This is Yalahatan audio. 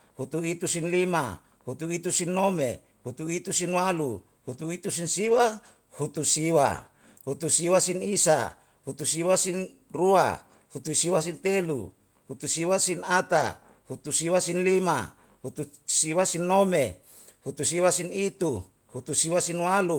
hutu itu sin lima, hutu itu sin nome, hutu itu sin itu, hutu itu sin walu, hutu itu sin siwa, hutu siwa. Hutu siwa sin isa, hutu siwa sin rua, hutu siwa sin telu, hutu siwa sin ata, hutu siwa sin lima, hutu siwa sin nome, hutu siwa sin itu, hutu siwa sin walu,